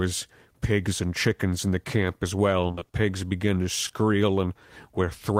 was pigs and chickens in the camp as well, and the pigs began to screal and were